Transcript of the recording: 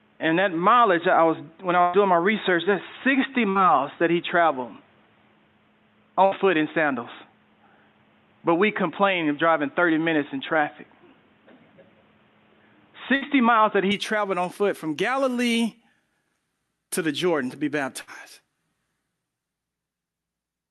And that mileage, I was when I was doing my research, that's 60 miles that he traveled on foot in sandals. But we complain of driving 30 minutes in traffic. 60 miles that he traveled on foot from Galilee to the Jordan to be baptized.